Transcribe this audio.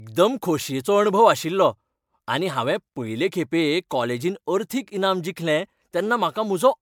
एकदम खोशयेचो अणभव आशिल्लो आनी हांवें पयलें खेपे कॉलेजींत अर्थीक इनाम जिखलें तेन्ना म्हाका म्हजो